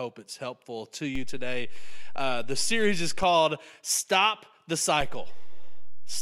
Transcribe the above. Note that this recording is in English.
hope it's helpful to you today. Uh, the series is called Stop the Cycle.